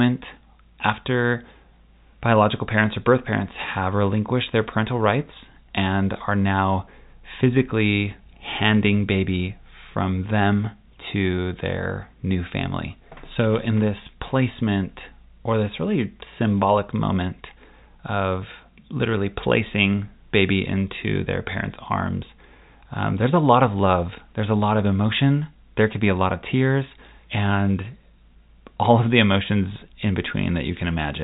moment after biological parents or birth parents have relinquished their parental rights and are now physically handing baby from them to their new family. So, in this placement, or this really symbolic moment of literally placing baby into their parents' arms. Um, there's a lot of love, there's a lot of emotion, there could be a lot of tears, and all of the emotions in between that you can imagine.